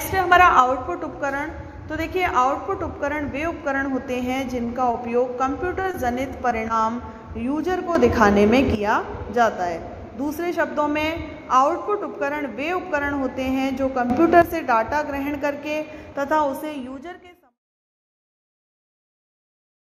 है हमारा आउटपुट उपकरण तो देखिए आउटपुट उपकरण वे उपकरण होते हैं जिनका उपयोग कंप्यूटर जनित परिणाम यूजर को दिखाने में किया जाता है दूसरे शब्दों में आउटपुट उपकरण वे उपकरण होते हैं जो कंप्यूटर से डाटा ग्रहण करके तथा उसे यूजर के समझने योग्य स्वरूप में परिवर्तित करके